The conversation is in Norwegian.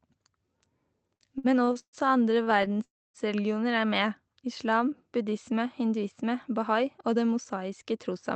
Men også andre verdensreligioner er med - islam, buddhisme, hinduisme, bahai og det mosaiske trossamfunn.